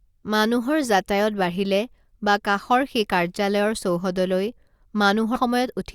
মানুহৰ যাতায়ত বাঢ়িলে বা কাষৰ সেই কাৰ্য্যালয়ৰ চৌহদলৈ মানুহৰ সময়ত